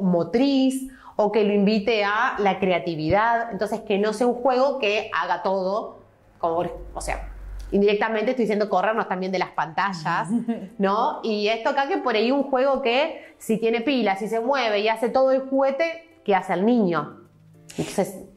motriz, o que lo invite a la creatividad. Entonces, que no sea un juego que haga todo, como, o sea, indirectamente estoy diciendo corrernos también de las pantallas, ¿no? Y esto acá que por ahí un juego que si tiene pilas, si se mueve y hace todo el juguete, ¿qué hace el niño. Entonces,